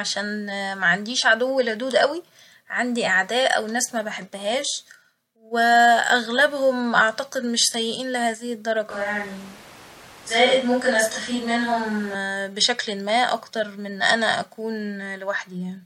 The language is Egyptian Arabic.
علشان معنديش عدو لدود أوي ، عندي أعداء وناس مبحبهاش وأغلبهم أعتقد مش سيئين لهذه الدرجة يعني زائد ممكن أستفيد منهم بشكل ما أكتر من إن أنا أكون لوحدي يعني